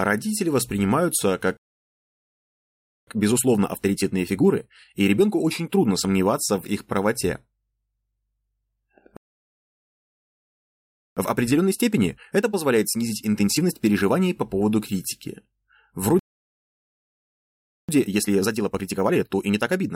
Родители воспринимаются как безусловно авторитетные фигуры, и ребенку очень трудно сомневаться в их правоте. В определенной степени это позволяет снизить интенсивность переживаний по поводу критики. Вроде, если за дело покритиковали, то и не так обидно.